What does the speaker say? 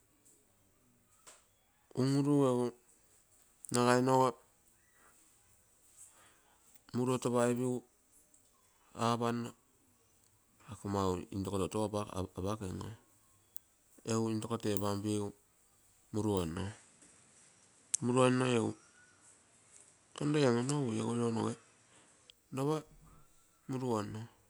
nagainogo muruotopaigu apanno ako mau intoko toutou apakeio. Egu intoko tepan pigu muruonno muruonnoi egu ton lole on-onogun apo irou noge lopa muruonno.